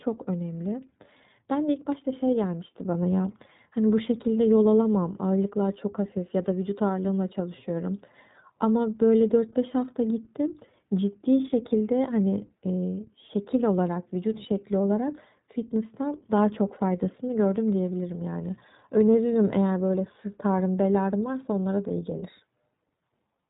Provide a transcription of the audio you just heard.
çok önemli. Ben de ilk başta şey gelmişti bana ya. Hani bu şekilde yol alamam. Ağırlıklar çok hafif ya da vücut ağırlığımla çalışıyorum. Ama böyle dört beş hafta gittim. Ciddi şekilde hani e, şekil olarak, vücut şekli olarak fitness'tan daha çok faydasını gördüm diyebilirim yani. Öneririm eğer böyle sırt ağrım, bel ağrım varsa onlara da iyi gelir.